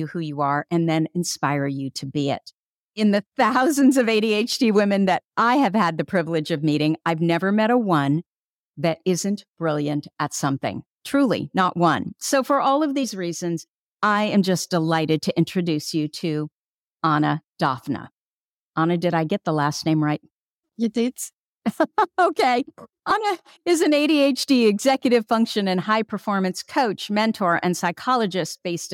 who you are and then inspire you to be it. In the thousands of ADHD women that I have had the privilege of meeting, I've never met a one that isn't brilliant at something. Truly, not one. So, for all of these reasons, I am just delighted to introduce you to Anna Daphna. Anna, did I get the last name right? You did. okay. Anna is an ADHD executive function and high performance coach, mentor, and psychologist based